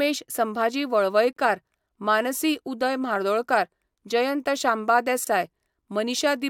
Ramesh Sambhaji Walvaikar ,Mansi Uday Mhardolkar, Jayant Shamba Desai, Manisha